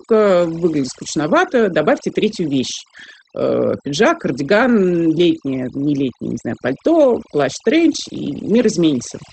юбка, выглядит скучновато, добавьте третью вещь. Пиджак, кардиган, летнее, не летнее, не знаю, пальто, плащ-тренч, и мир изменится.